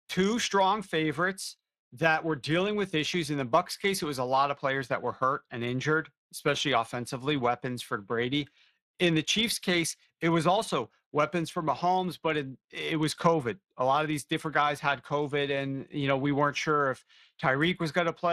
Two strong favorites that were dealing with issues. In the Bucks case, it was a lot of players that were hurt and injured, especially offensively, weapons for Brady. In the Chiefs case, it was also weapons for Mahomes, but it, it was COVID. A lot of these different guys had COVID, and you know we weren't sure if Tyreek was going to play